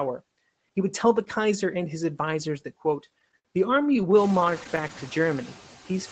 power. He would tell the Kaiser and his advisers that, quote, the army will march back to Germany, peacefully